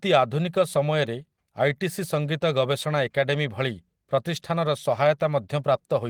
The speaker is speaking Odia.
ଅତି ଆଧୁନିକ ସମୟରେ 'ଆଇଟିସି ସଙ୍ଗୀତ ଗବେଷଣା ଏକାଡେମୀ' ଭଳି ପ୍ରତିଷ୍ଠାନର ସହାୟତା ମଧ୍ୟ ପ୍ରାପ୍ତ